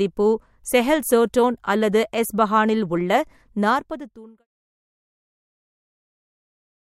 சந்திப்பு Chehel Sotoun அல்லது எஸ்பஹானில் உள்ள நாற்பது தூண்கள் அரண்மனையில் ஒரு புகழ்பெற்ற சுவர்